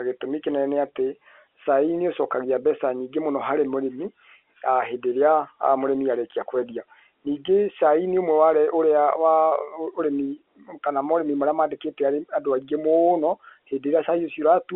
Gĩtũmi kĩnene nĩ atĩ, cai nĩ ũcokagia mbeca nyingĩ mũno harĩ mũrĩmi hĩndĩ ĩrĩa mũrĩmi arĩkia kwendia, nyingĩ cai nĩ ũmwe wa ũrĩa wa ũrĩmi kana morĩmi marĩa mandĩkĩte andũ aingĩ mũno hĩndĩ ĩrĩa cai ũcio ũratuuo,